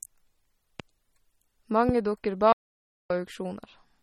Mange dukker bare auksjoner.